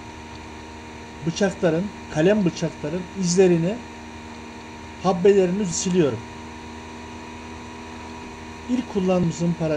bıçakların, kalem bıçakların izlerini habbelerin üzerinden siliyorum. İlk kullandığım zımpara